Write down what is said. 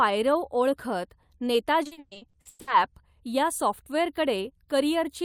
पायरव ओळखत नेताजीने सॅप या सॉफ्टवेअरकडे करियरची